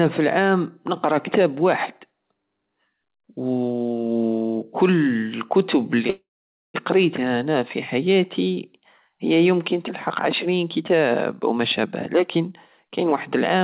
فالعام نقرى كتاب واحد وووو- وكل الكتب الي قريتها أنا في حياتي هي يمكن تلق عشرين كيتاب او ما شابه ولاكن كاين واحد العام